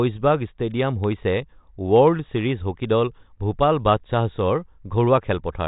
Aishbagh stadium হৈছে world series hockey দল ভূপাল বাদশ্বাহ্ছৰ ঘৰুৱা খেলপথাৰ।